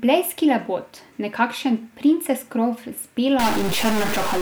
Blejski labod, nekakšen princes krof z belo in črno